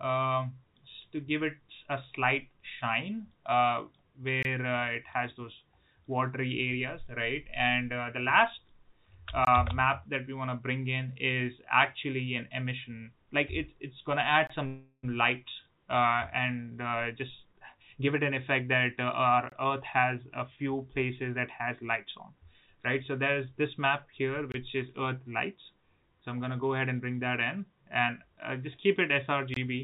uh, to give it a slight shine uh, where uh, it has those watery areas, right? And uh, the last uh, map that we wanna bring in is actually an emission. Like it, it's gonna add some light uh, and just give it an effect that our earth has a few places that has lights on right? So there's this map here, which is Earth lights. So I'm gonna go ahead and bring that in and uh, just keep it sRGB